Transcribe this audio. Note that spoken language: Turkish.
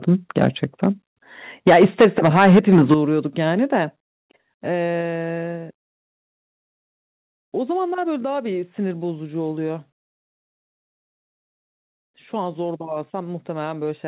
uğradım gerçekten. Ya ister istemez ha hepimiz uğruyorduk yani de Ee, o zamanlar böyle daha bir sinir bozucu oluyor. Şu an zorbalansam muhtemelen böyle şey